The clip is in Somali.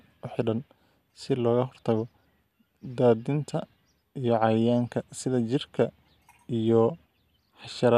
u xidhan si looga hortago daadinta & cayayaanka sida jiirka iyo xasharaadka.